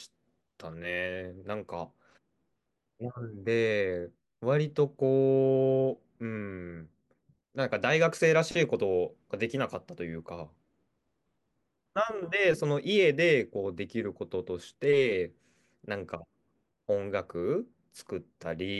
したね。なんか、なんで、割とこう、うん、なんか大学生らしいことができなかったというか、なんで、その家でこうできることとして、なんか音楽作ったり、